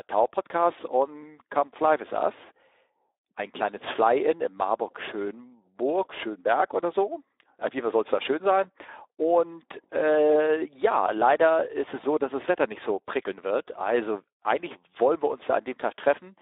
Tau Podcast und Come Fly With Us. Ein kleines Fly-In in Marburg Schönburg, Schönberg oder so. Auf jeden Fall soll es da schön sein. Und äh, ja, leider ist es so, dass das Wetter nicht so prickeln wird. Also eigentlich wollen wir uns da an dem Tag treffen